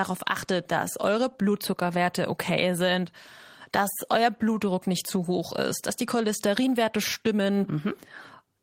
darauf achtet, dass eure Blutzuckerwerte okay sind, dass euer Blutdruck nicht zu hoch ist, dass die Cholesterinwerte stimmen, mhm.